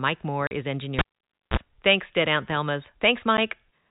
Mike Moore is engineering Thanks, Dead Aunt Thelma's. Thanks, Mike.